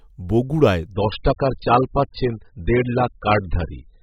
বগুড়ায় দশ টাকার চাল পাচ্ছেন দেড় লাখ কার্ডধারী